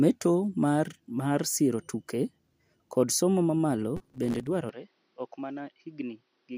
meto mar siro tuke kod somo mamalo bende dwarore okmana higni gi